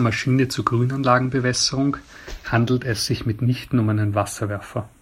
Maschine zur Grünanlagenbewässerung handelt es sich mitnichten um einen Wasserwerfer.